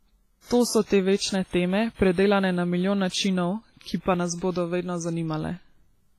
To so te večne teme, predelane na milijon načinov, ki pa nas bodo vedno zanimale.